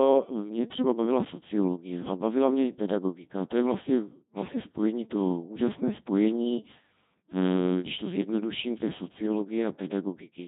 mě třeba bavila sociologie a bavila mě i pedagogika. A to je vlastně, vlastně spojení, to úžasné spojení, eh, když to zjednoduším, té sociologie a pedagogiky,